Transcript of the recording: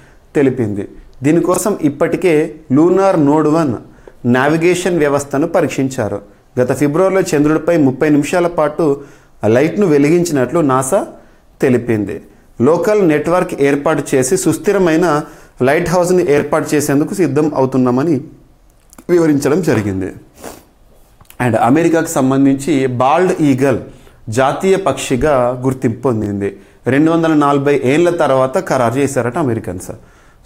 తెలిపింది దీనికోసం ఇప్పటికే లూనార్ నోడ్ వన్ నావిగేషన్ వ్యవస్థను పరీక్షించారు గత ఫిబ్రవరిలో చంద్రుడిపై ముప్పై నిమిషాల పాటు లైట్ను వెలిగించినట్లు నాసా తెలిపింది లోకల్ నెట్వర్క్ ఏర్పాటు చేసి సుస్థిరమైన లైట్ హౌస్ని ఏర్పాటు చేసేందుకు సిద్ధం అవుతున్నామని వివరించడం జరిగింది అండ్ అమెరికాకు సంబంధించి బాల్డ్ ఈగల్ జాతీయ పక్షిగా గుర్తింపు పొందింది రెండు వందల నలభై ఏళ్ళ తర్వాత ఖరారు చేశారట అమెరికన్స్